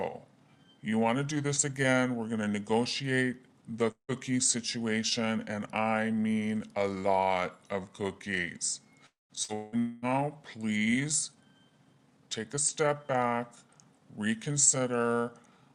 you want to do this again, we're going to negotiate the cookie situation, and I mean a lot of cookies. So, now, please take a step back, reconsider,